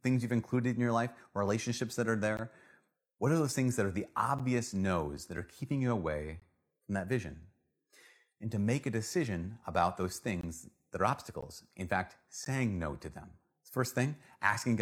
things you've included in your life, relationships that are there. What are those things that are the obvious no's that are keeping you away from that vision? And to make a decision about those things that are obstacles. In fact, saying no to them. First thing, asking